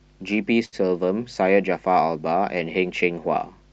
G P Selvam Syed Jaafar Albar and Heng Cheng Hwa